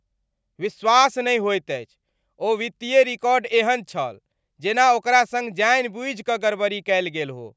विश्वास नहि होइत अछि! ओ वित्तीय रिकॉर्ड एहन छल जेना ओकरा सङ्ग जानिबूझि कऽ गड़बड़ी कयल गेल हो!